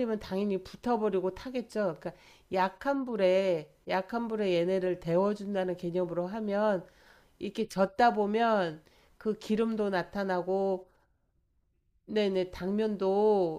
당연히 붙어버리고 타겠죠. 그러니까 약한 불에, 약한 불에 얘네를 데워준다는 개념으로 하면 이렇게 젓다 보면 그 기름도 나타나고, 네네, 당면도